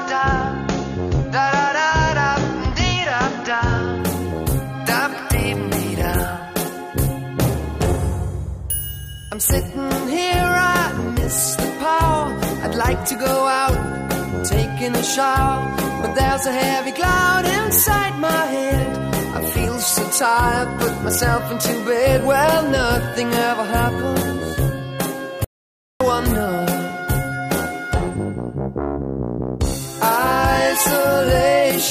da, da, da, da, da, dee, da, da, da, dee, da. I'm sitting like to go out taking a shower, but there's a heavy cloud inside my head. I feel so tired, put myself into bed. Well, nothing ever happens, wonder. Isolation